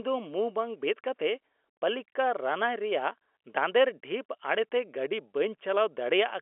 ᱫᱚ ᱢᱩᱸ ᱵᱟᱝ ᱵᱮᱫ ᱠᱟᱛᱮᱫ ᱯᱟᱞᱞᱤᱠᱟᱨᱟᱱᱟᱭ ᱨᱮᱭᱟᱜ ᱫᱟᱸᱫᱮᱨ ᱰᱷᱤᱯ ᱟᱲᱮᱛᱮ ᱜᱟᱹᱰᱤ ᱵᱟᱹᱧ ᱪᱟᱞᱟᱣ ᱫᱟᱲᱮᱭᱟᱜ